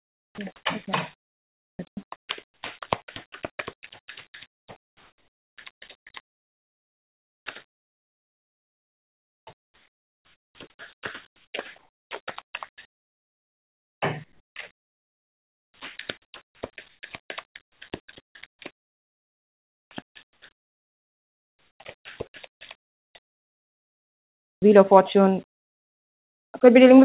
Okay, Wheel of Fortune could be dealing with